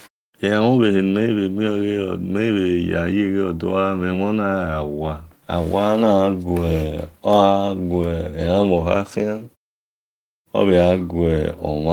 elamhom bhehe nimhe lenlen omhen wan onaghayi awa awa agha ghuelamhon uhian obhe gha guawakhian